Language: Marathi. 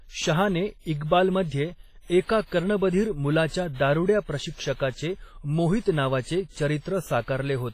शहाने 'इक्बाल'मध्ये एका कर्णबधिर मुलाच्या दारुड्या प्रशिक्षकाचे मोहित नावाचे चरित्र साकारले